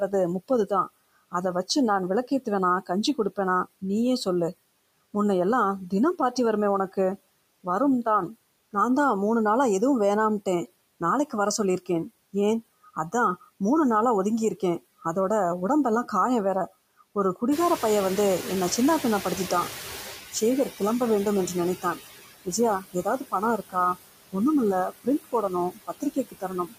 வரது முப்பது தான் அதை வச்சு நான் விளக்கேற்றுவேனா கஞ்சி கொடுப்பேனா நீயே சொல்லு முன்னையெல்லாம் தினம் பாட்டி வருமே உனக்கு வரும் தான் நான் தான் மூணு நாளாக எதுவும் வேணாம்ட்டேன் நாளைக்கு வர சொல்லியிருக்கேன் ஏன் அதான் மூணு நாளாக ஒதுங்கியிருக்கேன் அதோட உடம்பெல்லாம் காயம் வேற ஒரு குடிகார பையன் வந்து என்னை சின்ன பின்னப்படுத்திட்டான் சேகர் கிளம்ப வேண்டும் என்று நினைத்தான் விஜயா ஏதாவது பணம் இருக்கா ஒன்றுமில்ல பிரிண்ட் போடணும் பத்திரிகைக்கு தரணும்